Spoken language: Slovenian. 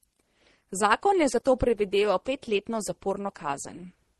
Zakon je za to predvideval petletno zaporno kazen.